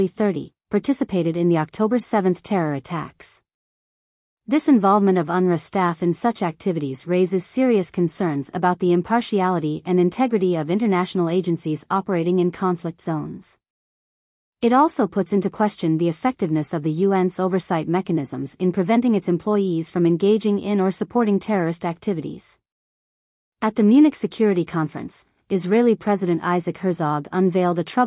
30, participated in the October 7 terror attacks. This involvement of UNRWA staff in such activities raises serious concerns about the impartiality and integrity of international agencies operating in conflict zones. It also puts into question the effectiveness of the UN's oversight mechanisms in preventing its employees from engaging in or supporting terrorist activities. At the Munich Security Conference, Israeli President Isaac Herzog unveiled a troubling